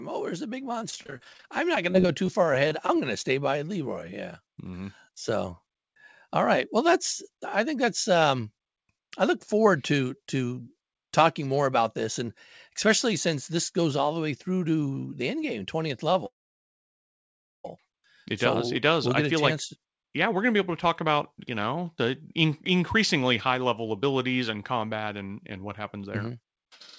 Oh, there's a big monster. I'm not going to go too far ahead. I'm going to stay by Leroy. Yeah. Mm-hmm. So, all right. Well, that's I think that's um, I look forward to to talking more about this, and especially since this goes all the way through to the end game, twentieth level. It so does. It does. We'll I feel like. To- yeah, we're going to be able to talk about you know the in- increasingly high level abilities and combat and and what happens there. Mm-hmm